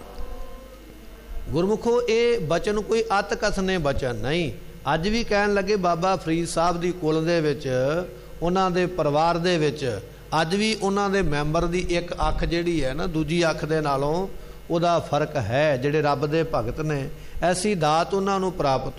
ਗੁਰਮੁਖੋ ਇਹ ਬਚਨ ਕੋਈ ਅਤ ਕਸਨੇ ਬਚਨ ਨਹੀਂ ਅੱਜ ਵੀ ਕਹਿਣ ਲੱਗੇ ਬਾਬਾ ਫਰੀਦ ਸਾਹਿਬ ਦੀ ਕੁਲ ਦੇ ਵਿੱਚ ਉਹਨਾਂ ਦੇ ਪਰਿਵਾਰ ਦੇ ਵਿੱਚ ਅੱਜ ਵੀ ਉਹਨਾਂ ਦੇ ਮੈਂਬਰ ਦੀ ਇੱਕ ਅੱਖ ਜਿਹੜੀ ਹੈ ਨਾ ਦੂਜੀ ਅੱਖ ਦੇ ਨਾਲੋਂ ਉਹਦਾ ਫਰਕ ਹੈ ਜਿਹੜੇ ਰੱਬ ਦੇ ਭਗਤ ਨੇ ਐਸੀ ਦਾਤ ਉਹਨਾਂ ਨੂੰ ਪ੍ਰਾਪਤ